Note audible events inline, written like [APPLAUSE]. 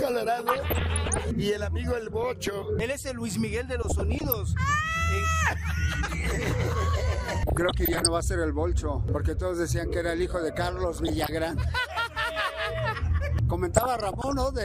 colorado y el amigo el bocho. Él es el Luis Miguel de los sonidos. ¡Ah! Eh, creo que ya no va a ser el Bolcho, porque todos decían que era el hijo de Carlos Villagrán. [LAUGHS] Comentaba Ramón, ¿no?